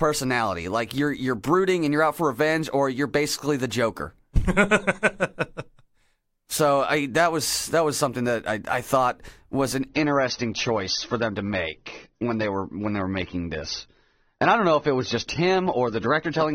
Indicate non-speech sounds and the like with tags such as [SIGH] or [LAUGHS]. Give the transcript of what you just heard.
personality. Like you're you're brooding and you're out for revenge, or you're basically the Joker. [LAUGHS] so I that was that was something that I I thought was an interesting choice for them to make when they were when they were making this. And I don't know if it was just him or the director telling